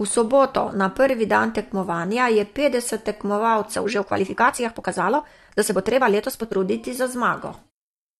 V soboto, na prvi dan tekmovanja, je petdeset tekmovalcev že v kvalifikacijah pokazalo, da se bo treba letos potruditi za zmago.